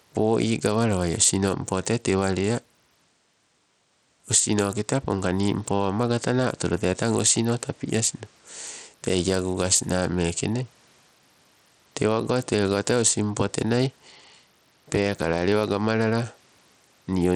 poi gawalawai, osino mpo tee tewa lea. Osinoke tee oponka nimpo amagata na otolo, tee tang osno tapi asino. Tee iagugasnamekene, tewago tego tee osimpo te, tenia pekala alewa gamalala nii